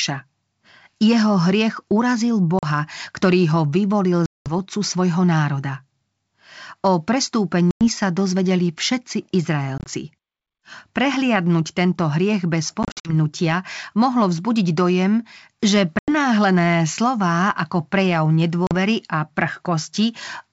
Jeho hriech urazil Boha, ktorý ho vyvolil vodcu svojho národa. O prestúpení sa dozvedeli všetci Izraelci. Prehliadnúť tento hriech bez povšimnutia mohlo vzbudiť dojem, že prenáhlené slová ako prejav nedôvery a prchkosti